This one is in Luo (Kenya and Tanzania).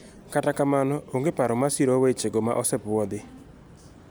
kata kamano, onge paro masiro wechego ma osepuodhi